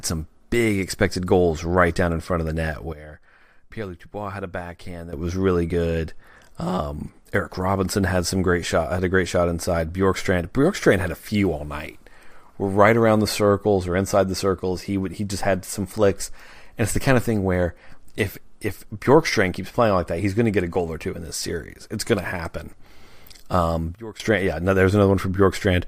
some big expected goals right down in front of the net where Pierre-Luc Dubois had a backhand that was really good. Um, Eric Robinson had some great shot, had a great shot inside. Bjorkstrand, Bjorkstrand had a few all night. Were right around the circles or inside the circles. He would he just had some flicks, and it's the kind of thing where if if Bjorkstrand keeps playing like that, he's going to get a goal or two in this series. It's going to happen. Um, Bjorkstrand, yeah, no, there's another one from Bjorkstrand.